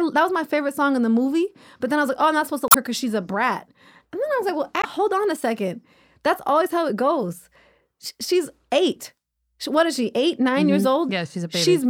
that was my favorite song in the movie. But then I was like, oh, I'm not supposed to her because she's a brat. And then I was like, well, hold on a second. That's always how it goes. She's eight. What is she, eight, nine mm-hmm. years old? Yeah, she's a baby. She's